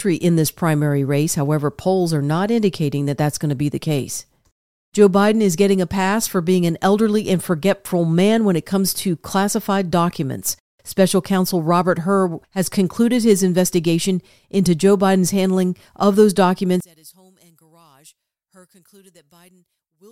in this primary race. However, polls are not indicating that that's going to be the case. Joe Biden is getting a pass for being an elderly and forgetful man when it comes to classified documents. Special counsel Robert Hur has concluded his investigation into Joe Biden's handling of those documents at his home and garage her concluded that Biden